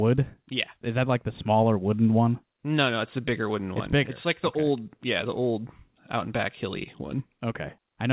wood? Yeah. Is that like the smaller wooden one? No, no, it's the bigger wooden one. It's bigger. It's like the okay. old, yeah, the old out and back hilly one. Okay. I know